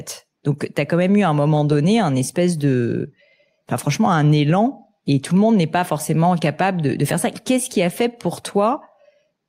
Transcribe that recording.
fait. Donc, tu as quand même eu à un moment donné un espèce de, enfin, franchement, un élan et tout le monde n'est pas forcément capable de faire ça. Qu'est-ce qui a fait pour toi